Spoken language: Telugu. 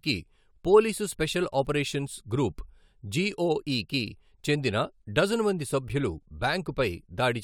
కి police special operations group, G O ఈకి చెందిన డజను మంది సభ్యులు బ్యాంకుపై దాడి